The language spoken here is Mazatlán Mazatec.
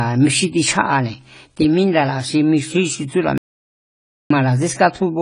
mi xí tichja'ane̱, timíndara̱ xi mí xí tsúra̱ mara̱ tsíská fubóo̱lne̱